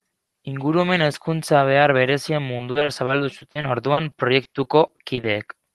Ingurumen hezkuntza behar berezien mundura zabaldu zuten orduan proiektuko kideek.